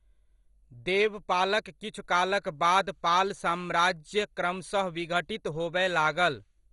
देवपालक किछु कालक बाद पाल साम्राज्य क्रमशह विघटित होबय लागल।